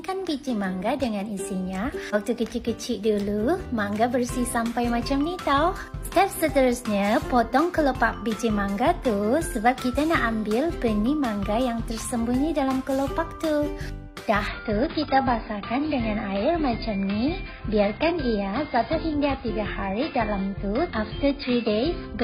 biji mangga dengan isinya. Waktu kecil-kecil dulu, mangga bersih sampai macam ni tau. Step seterusnya, potong kelopak biji mangga tu sebab kita nak ambil benih mangga yang tersembunyi dalam kelopak tu. Dah tu kita basahkan dengan air macam ni. Biarkan ia 1 hingga 3 hari dalam tu. After 3 days,